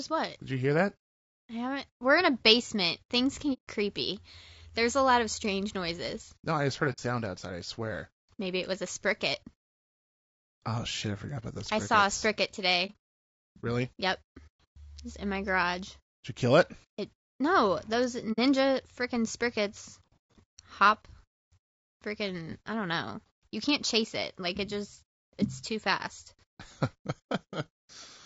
was what? Did you hear that? I haven't. We're in a basement. Things can creepy. There's a lot of strange noises. No, I just heard a sound outside. I swear. Maybe it was a spricket. Oh shit! I forgot about sprickets. I saw a spricket today. Really? Yep. It's in my garage. Did you kill it? It no. Those ninja freaking sprickets hop. Freaking, I don't know. You can't chase it. Like it just, it's too fast.